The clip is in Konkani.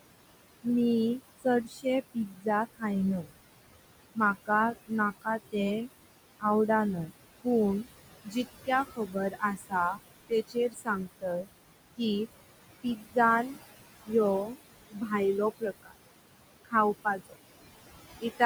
मी चडशे पिझ्झा खाईनां माका नका ते आवडानां पण जितक्या खबर आसा तेचेर सांगताय कि पिझ्झान योह बायलो प्रकार खाऊपाचो